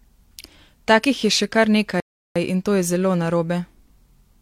Takih je še kar nekaj in to je zelo narobe!